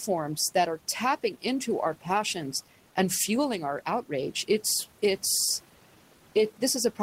platforms that are tapping into our passions and fueling our outrage. It's, it's, it, this is a